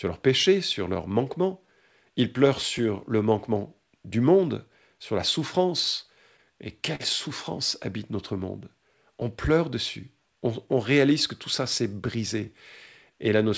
sur leur péché, sur leur manquement. Ils pleurent sur le manquement du monde, sur la souffrance. Et quelle souffrance habite notre monde On pleure dessus. on réalise que tout ça s'est brisé. Et la